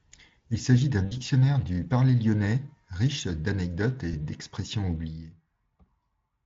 Il s'agit d'un dictionnaire du parler lyonnais, riche d'anecdotes et d'expressions oubliées.